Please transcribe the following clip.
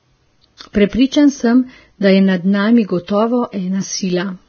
Prepričan sem, da je nad nami gotovo ena sila.